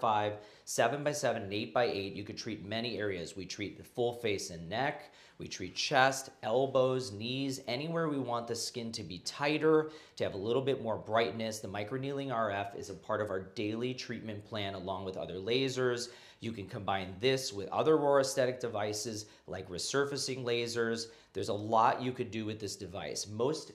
five, seven by seven, and eight by eight. You could treat many areas. We treat the full face and neck. We we treat chest, elbows, knees, anywhere we want the skin to be tighter, to have a little bit more brightness. The microneedling RF is a part of our daily treatment plan along with other lasers. You can combine this with other Rohrer aesthetic devices like resurfacing lasers. There's a lot you could do with this device. Most